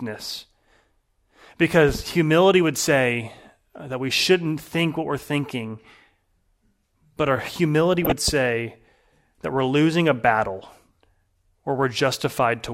weakness. Because humility would say that we shouldn't think what we're thinking, but our humility would say that we're losing a battle or we're justified to